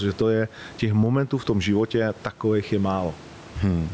to je, těch momentů v tom životě takových je málo. Hmm.